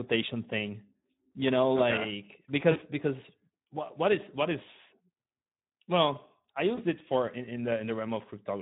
computation thing, you know, like okay. because because what what is what is well, I used it for in, in the in the realm of cryptography.